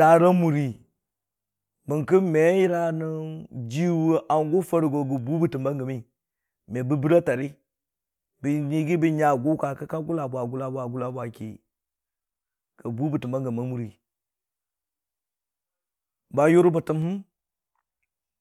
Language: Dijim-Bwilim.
dara muri, me nyəra wʊ hangʊ farə go gʊ bʊʊ bəhamba gʊm wi. me bə bʊʊra tari bə yɨggi gʊ ba gʊlla bwa gulla bwa gulla bwa ki ba bʊʊ bətam ba gəm a muri. Ba yʊr bəttam həm,